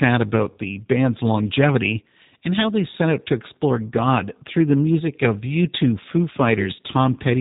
chat about the band's longevity and how they set out to explore God through the music of U2 Foo Fighters, Tom Petty,